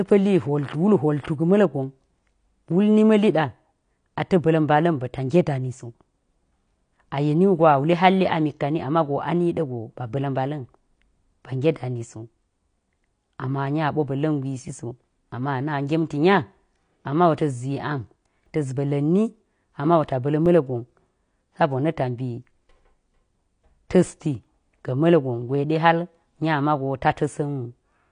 pa̱li hwol tuk wul hwol tuk ma̱lgon, wul ni ma̱li ɗa ata̱ ba̱l mbala̱n ba̱ta nge dani so. a yeni wugo a wule halle amik kani amma go ani ɗa̱ go ba ba̱l mbala̱n ba nge dani so. Amma nya ɓo ba̱la̱n gwisi so, amma ana ngemti nya amma wu ta̱s zi ang ta̱s ba̱la̱nni amma wu ta ba̱l ma̱lgon sabona̱ ta mbi ta̱s ga̱ ma̱lgon gwe ɗe hal nya mago ta ta̱ssa̱n wu.